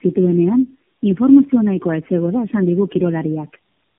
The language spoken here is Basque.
zituenean informazio nahikoa ez zegoela esan digu kirolariak.